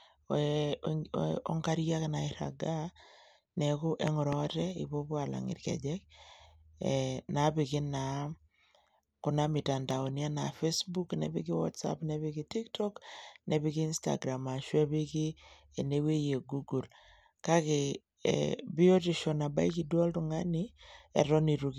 oenkariak nairraga neaku eng'oro ate ipuopuo aalang ilkejek ee naapiki naa kuna mitandaoni anaa facebook nepiki  whatsapp nepiki tiktok nepiki Instagram ashu epiki enewuei e  google. Kake ee biotisho nabaiki duo oltung'ani eton eitu